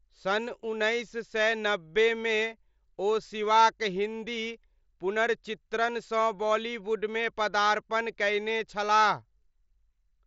सन् उन्नैस सय नब्बेमे ओ शिवाक हिन्दी पुनर्चित्रणसँ बॉलीवुडमे पदार्पण कयने छलाह।